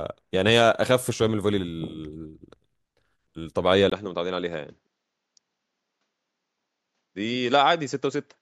يعني هي اخف شويه من الفولي ال- الطبيعيه اللي احنا متعودين عليها يعني دي لا عادي ستة وستة